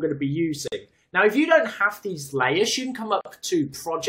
going to be using. Now if you don't have these layers, you can come up to